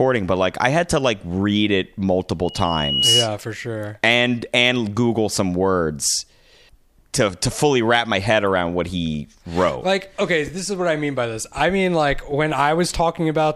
recording but like i had to like read it multiple times yeah for sure and and google some words to to fully wrap my head around what he wrote like okay this is what i mean by this i mean like when i was talking about